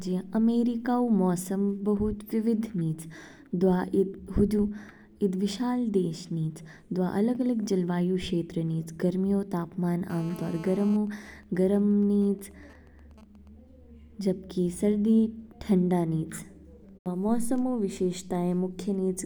अमेरिका ऊ मौसम बहुत विविध निच, दवा ईद हुजु ईद विशाल देश निच, दवा अलग-अलग जलवायु क्षेत्र निच। गर्मियों, तापमान आमतौर गर्म निच, जबकि सर्दी ठंडा निच। मौसम ऊ विशेषताएं मुख्य निच।